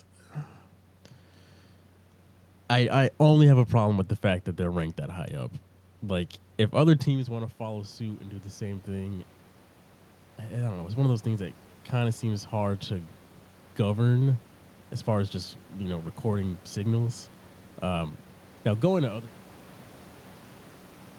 I, I only have a problem with the fact that they're ranked that high up. Like, if other teams want to follow suit and do the same thing, I don't know. It's one of those things that kind of seems hard to govern as far as just, you know, recording signals. Um, now, going to other teams and like selling them,